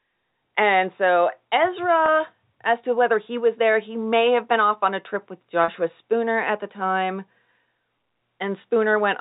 and so Ezra, as to whether he was there, he may have been off on a trip with Joshua Spooner at the time. And Spooner went